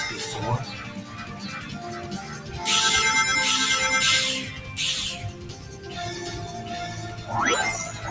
it before?